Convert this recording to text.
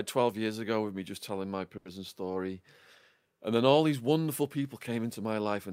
12 years ago with me just telling my prison story. And then all these wonderful people came into my life and